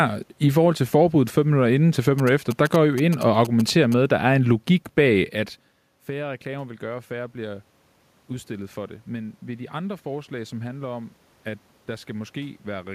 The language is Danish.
i forhold til forbuddet 5 minutter inden til 5 minutter efter, der går jo ind og argumenterer med, at der er en logik bag, at færre reklamer vil gøre, færre bliver udstillet for det. Men ved de andre forslag, som handler om, at der skal måske være